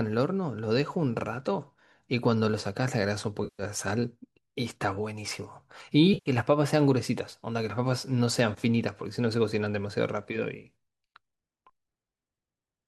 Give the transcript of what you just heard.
en el horno, lo dejo un rato y cuando lo sacas le agregas un poquito de sal y está buenísimo. Y las papas sean gruesitas, onda que las papas no sean finitas porque si no se cocinan demasiado rápido y...